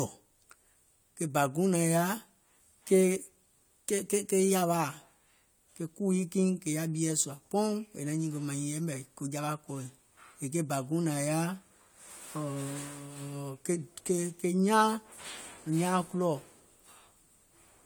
gɔ̀, ke bȧ guùŋ nȧŋ yaȧ ke ke ke ke yàwaȧȧ, ke kùù kiŋ kè yaȧ ɓieɛ̀ sùȧ pouŋ è naŋ nyìngè wèè maŋ nyiŋ yɛmɛ̀ ko jawaȧ kɔɔì yèè ke bȧ guùŋ nȧŋ yaȧ, ɔ̀ɔ̀ɔ̀ɔ̀ɔ̀ɔ̀ ke ke ke nyaaŋ, nyaaŋ kulɔɔ̀.